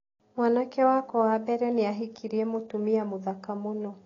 Mwanake wakwa wa mbere nĩ aahikirie mũtumia mũthaka mũno.